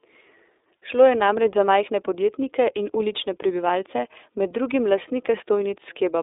Šlo je namreč za majhne podjetnike in ulične prebivalce, med drugim lastnike stojnic s